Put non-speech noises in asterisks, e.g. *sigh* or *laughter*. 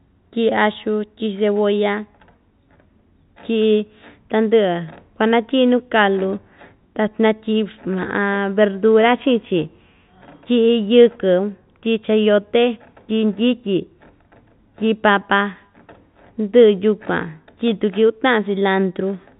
tyiꞌi axu tyiꞌi cebolla tyiꞌi tandɨꞌɨ kuanatyiꞌi nuu kalu tat natyiꞌi fr *hesitation* verdura chiꞌin chi tyiꞌi yɨkɨn un tyiꞌi chayote tyiꞌi ndyityi tyiꞌi papa ndɨꞌɨ yukuan tyiꞌi tuki uu taꞌan cilantru